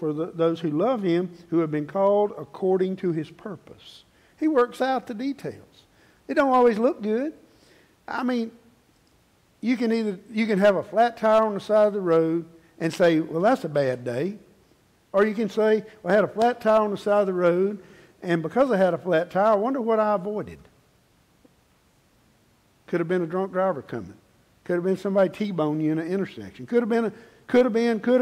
the, those who love Him, who have been called according to His purpose. He works out the details. It don't always look good. I mean, you can either you can have a flat tire on the side of the road and say, "Well, that's a bad day," or you can say, "Well, I had a flat tire on the side of the road, and because I had a flat tire, I wonder what I avoided." Could have been a drunk driver coming. Could have been somebody T-boning you in an intersection. Could have been, a, could have been, could